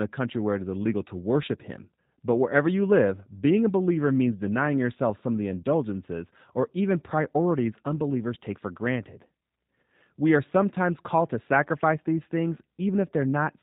a country where it is illegal to worship Him. But wherever you live, being a believer means denying yourself some of the indulgences or even priorities unbelievers take for granted. We are sometimes called to sacrifice these things, even if they're not